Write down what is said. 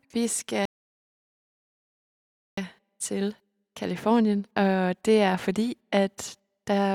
Vi skal til Kalifornien, og det er fordi, at der